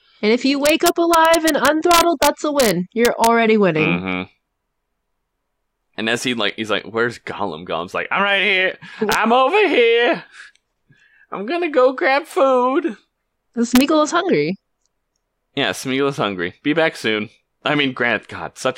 And if you wake up alive and unthrottled, that's a win. You're already winning. Mm-hmm. And as he like, he's like, "Where's Gollum?" Gollum's like, "I'm right here. I'm over here. I'm gonna go grab food." Smeagol is hungry. Yeah, Smeagol is hungry. Be back soon. I mean, Grant, God, such